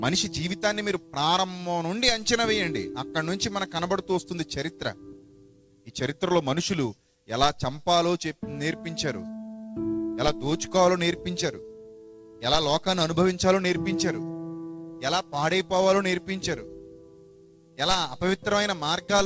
మనిషి జీవితాన్ని మీరు ప్రారంభం నుండి అంచనా వేయండి అక్కడి నుంచి మనకు కనబడుతూ వస్తుంది చరిత్ర ఈ చరిత్రలో మనుషులు ఎలా చంపాలో చెప్ నేర్పించారు ఎలా దోచుకోవాలో నేర్పించారు ఎలా లోకాన్ని అనుభవించాలో నేర్పించారు ఎలా పాడైపోవాలో నేర్పించారు ఎలా అపవిత్రమైన మార్గాల్లోనికి